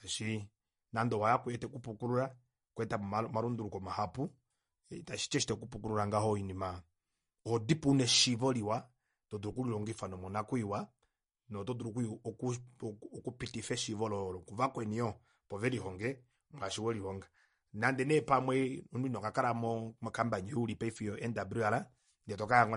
shaashi nande owaya puye teku pukulula okwa etapo omalunduluko mahapu tashiti eshi tekupukulula ngaho oinima ohodipo una eshiivo liwa todulu okulilongifa nomonakwiiwa noto dulu oku- oku okupitifa eshiivo loye olo kuvakweni yoo opo velihonge mwaasho welihongo nande nee pamwe omunhu ino kakala mo campany ei uli paife yo nwr ndee tokaya ngoo